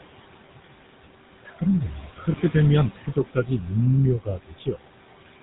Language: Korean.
자 그런데요, 그렇게 되면 태조까지 육묘가 되지요.